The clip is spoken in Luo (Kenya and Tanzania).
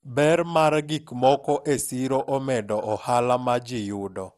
ber mar gikmoko e siro omedo ohala ma ji yudo